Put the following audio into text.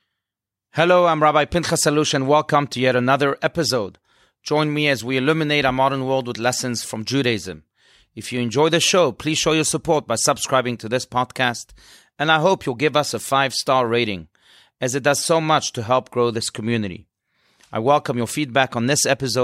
Hello, I'm Rabbi Pinchas Allouche, and welcome to yet another episode. Join me as we illuminate our modern world with lessons from Judaism. If you enjoy the show, please show your support by subscribing to this podcast, and I hope you'll give us a five star rating, as it does so much to help grow this community. I welcome your feedback on this episode,